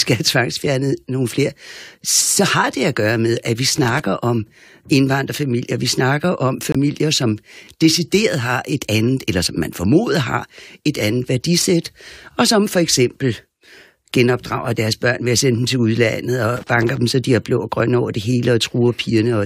skal have tvangsfjernet nogle flere, så har det at gøre med, at vi snakker om indvandrerfamilier, vi snakker om familier, som decideret har et andet, eller som man formoder har et andet værdisæt, og som for eksempel genopdrager deres børn ved at sende dem til udlandet og banker dem, så de har blå og grønne over det hele og truer pigerne og,